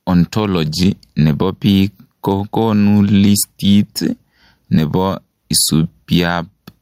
Ontology ne po biik ko konu listiit ne isubiap